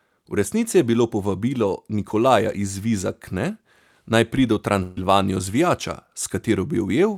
V resnici je bilo povabilo Nikolaja iz Vizakne, naj pridejo v Transilvanijo, zvijača, s katero bi ujel